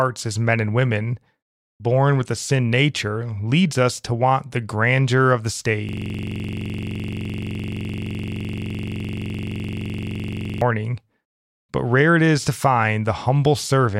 hearts as men and women, born with a sin nature, leads us to want the grandeur of the stage. morning, but rare it is to find the humble servant